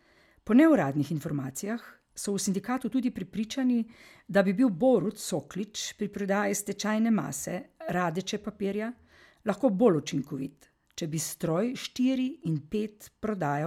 Po neuradnih informacijah so v sindikatu tudi prepričani, da bi bil Borut Soklič pri prodaji stečajne mase Radeče papirja lahko bolj učinkovit, če bi stroj štiri in pet prodajal